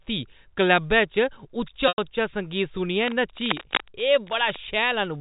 क्लबै च उच्चा उच्चा संगीत सुनियै नच्ची। एह् बड़ा शैल